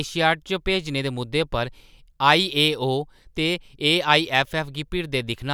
Asiad च भेजने दे मुद्दे पर आईओए ते एआईऐफ्फऐफ्फ गी भिड़दे दिक्खना